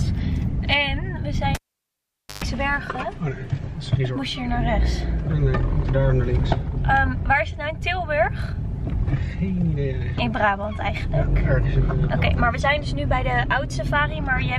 En we zijn Beekse Bergen. Oh nee, Moest je hier naar rechts? Oh nee, daar naar links. Ehm, waar is het nou in Tilburg? Geen idee. In Brabant eigenlijk. Oké, maar we zijn dus nu bij de Oud Safari. Maar je